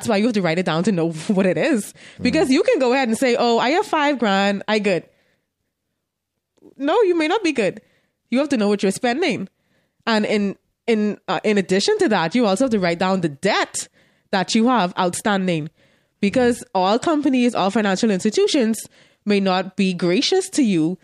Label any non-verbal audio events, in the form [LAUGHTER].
why you have to write it down to know [LAUGHS] what it is. Mm. Because mm. you can go ahead and say, oh, I have five grand, I good. No, you may not be good. You have to know what you're spending. And in in uh, in addition to that, you also have to write down the debt that you have outstanding because all companies, all financial institutions may not be gracious to you